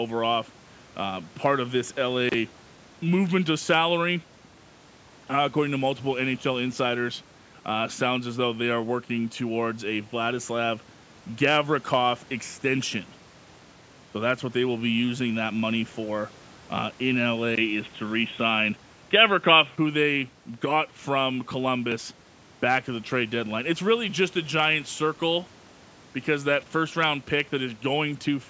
Provorov. Uh, part of this LA movement of salary, uh, according to multiple NHL insiders, uh, sounds as though they are working towards a Vladislav Gavrikov extension. So that's what they will be using that money for uh, in LA is to re-sign Gavrikov, who they got from Columbus back of the trade deadline. It's really just a giant circle because that first round pick that is going to